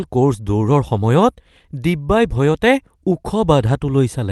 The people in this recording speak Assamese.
ক’ৰ্ছ দৌৰৰ সময়ত দিব্যাই ভয়তে ওখ বাধাটোলৈ চালে।